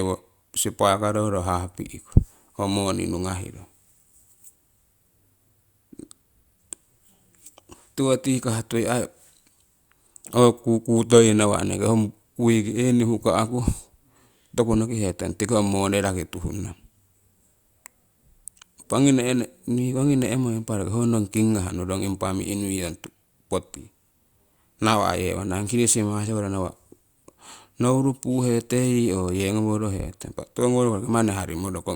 owo sipakaroro hapihi'ku ho moni ngugahiro tiwo tikah tui ho kukutoyii nawa' manni ho weekeni hukahku toku nokii hetong tiko ong moni rakituhunong impa niiko ongii nehnehmoi roki ho ngnong kingha nurong impa mihh niuyong potii nawah yewonang kirisimasikori nawah nouru puhetee yii or yengoworohetong. Impa tiwogoworoku roki manii harimrokong